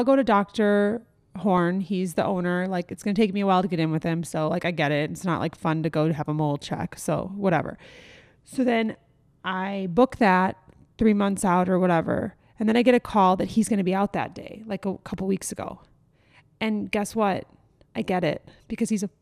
go to Dr. Horn. He's the owner. Like, it's going to take me a while to get in with him. So, like, I get it. It's not like fun to go to have a mole check. So, whatever. So then I book that three months out or whatever. And then I get a call that he's going to be out that day, like a couple weeks ago. And guess what? I get it because he's a